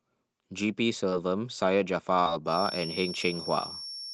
G P Selvam Syed Jaafar Albar and Heng Cheng Hwa